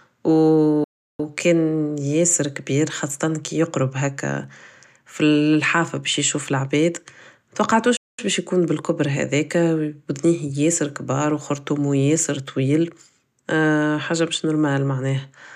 و كان ياسر كبير خاصة كي يقرب هكدا فلحافة بش يشوف لعباد ماتوقعتوش باش يكون بلكبر هذاك و ودنيه ياسر كبار و خرطومو ياسر طويل حاجة مش نورمال معناها